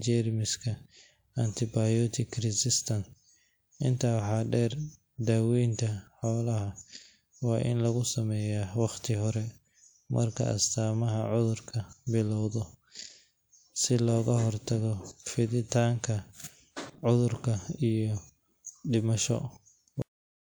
jeermiska (antibiotic resistance). Intaa waxaa dheer, daaweynta xoolaha waa in lagu sameeyaa wakhti hore marka astaamaha cudurku bilowdo, si looga hortago fiditaanka cudurka iyo dhimasho.